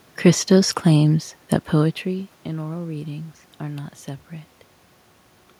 Chrystos claims that poetry and oral readings are not separate.